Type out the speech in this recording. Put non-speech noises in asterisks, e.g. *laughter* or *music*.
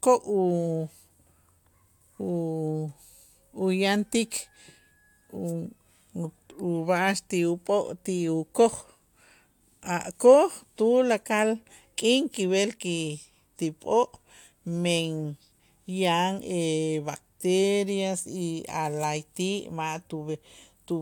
u- u- uyaantik u- ub'a'ax ti up'o' ti ukoj, a' koj tulakal k'in kib'el ki ti p'o' men yan *hesitation* bacterias y a' la'ayti' ma' tub'-tub'el